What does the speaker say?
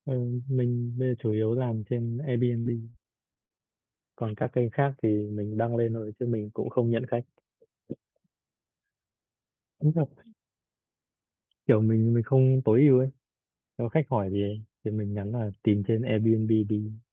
ừ, mình bây giờ chủ yếu làm trên Airbnb còn các kênh khác thì mình đăng lên rồi chứ mình cũng không nhận khách Đúng rồi. kiểu mình mình không tối ưu ấy nếu khách hỏi gì ấy, thì mình nhắn là tìm trên Airbnb đi